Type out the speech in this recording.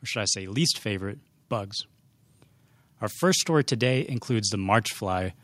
or should I say least favorite, bugs. Our first story today includes the march fly,